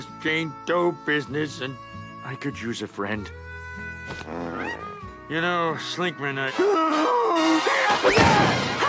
Jane Doe business, and I could use a friend. You know, Slinkman, I.